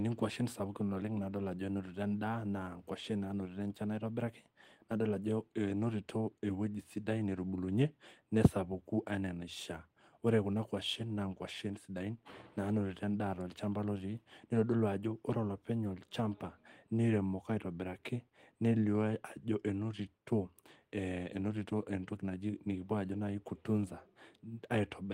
inkuashen sapukin oleng' nadol ajo enonito endaa, naa inkuashen nainotito enjan aitobiraki nadol ajo enotito ewoji sidai netubulunyie nesapuku enaa enaishaa. Ore kuna kwashen naa nkuashen sidain naanotito endaa tol'chamba lotii nitodolu ajo ore olopeny olchamba niremoko aitobiraki nelio ajo enotito ee nikipo aajo tunza aitobiraki